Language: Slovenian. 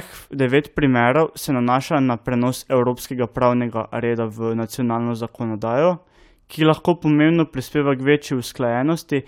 devet primerov se nanaša na prenos evropskega pravnega reda v nacionalno zakonodajo, ki lahko pomembno prispeva k večji usklajenosti